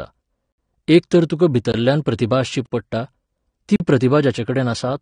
एक तर तुका भितरल्ल्यान प्रतिभा आसची पडटा, ती प्रतिभा जाचे कडेन आसा